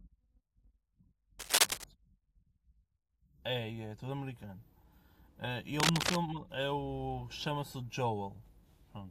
É, é, é todo americano. É, ele no filme é o. chama-se Joel.